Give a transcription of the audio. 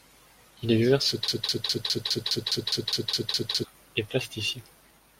Il exerce trois et plasticien.